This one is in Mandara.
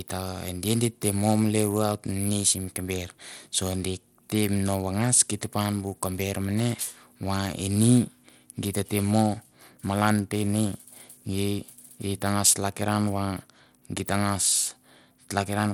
ta e di te warmly. so di tem no va ngas kitpan an bu kamber mane va ini geit tete mo malan te ni it a ngas tlakiran va geit ta ngas